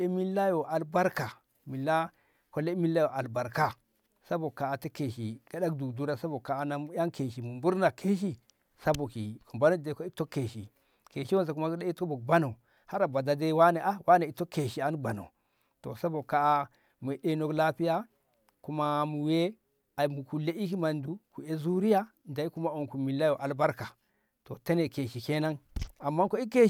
ai milla yo albarka milla ka la'i milla yo albarka sabo kaa'a ita keshi gyaɗak dudura sabo kaa'a na mu an keshi mu murnak keshi saboki banak dai iko keshi keshi wonso ka itat bo bano har abada dai wane itkok keshi an bano to sabo kaa'a moi ɗeinok lahiya kuma mo we ku la'ik mandu ku we zuriya Deyi ku onku milla ki yo albarka to tene keshi kenan amman ka it keshi